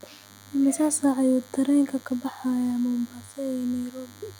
imisa saac ayuu tareenku ka baxaa mombasa ee nairobi